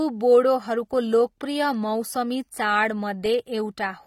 बोडोहरूको लोकप्रिय मौसमी चाडमध्ये एउटा